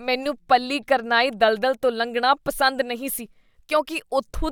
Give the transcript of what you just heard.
ਮੈਨੂੰ ਪੱਲੀਕਰਨਾਈ ਦਲਦਲ ਤੋਂ ਲੰਘਣਾ ਪਸੰਦ ਨਹੀਂ ਸੀ ਕਿਉਂਕਿ ਉੱਥੋਂ